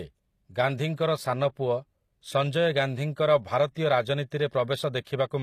ଗାନ୍ଧୀଙ୍କର ସାନ ପୁଅ, ସଞ୍ଜୟ ଗାନ୍ଧୀଙ୍କର ଭାରତୀୟ ରାଜନୀତିରେ ପ୍ରବେଶ ଦେଖିବାକୁ